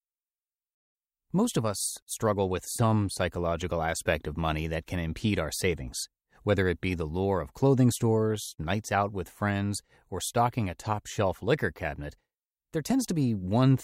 Most of us struggle with some psychological aspect of money that can impede our savings, whether it be the lure of clothing stores, nights out with friends, or stocking a top shelf liquor cabinet. There tends to be one